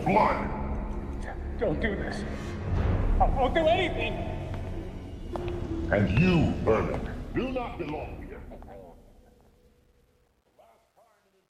blood. Don't do this. I'll, I'll do anything. And you, vermin, do not belong here. the last time an